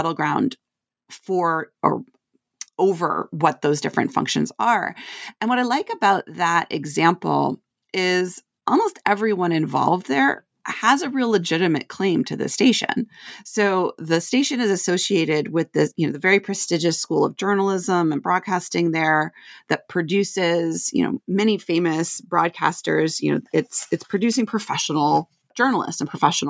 battleground for or over what those different functions are. And what I like about that example is almost everyone involved there has a real legitimate claim to the station. So the station is associated with the you know, the very prestigious School of Journalism and Broadcasting there that produces, you know, many famous broadcasters. You know, it's it's producing professional journalists and professional